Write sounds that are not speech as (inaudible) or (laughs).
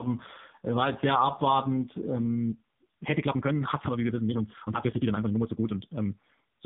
Er War halt sehr abwartend. Ähm, hätte klappen können, (laughs) hat es aber, wie wir wissen, nicht. Und, und dafür ist City dann einfach eine Nummer zu gut. Und ähm, so